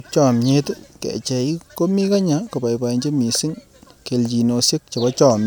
chomnyet, kecheik komi kenya koboiboenyin missing kelyinosiek chebo chomnyet.